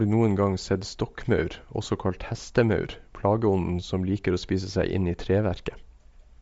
du noen gang sett stokkmaur , også kalt hestemaur , plageånden som liker å spise seg inn i treverket?